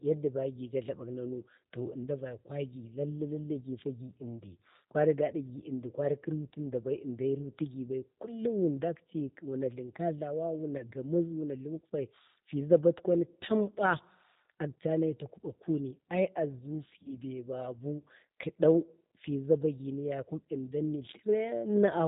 yadda agi vajlabəl nanu, əmda vai kwagi, lalla lallai gifa gi əmdi. kwari gada gi əmdi kwari kəruta əmdi bai, əmdaye rutigilai, kullum yin dakchi wun ajləmi kajlawa wunna masgu wun ajləmək fai, fia ba ətkwairi tamba akchi a nayi ta kubu akuni ai aʒu fibai, babu, kədau fiʒa bagini yaiku əmdanni tləbenna